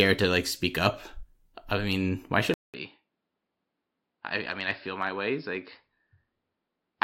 scared to like speak up. I mean, why should I be? I I mean, I feel my ways. Like,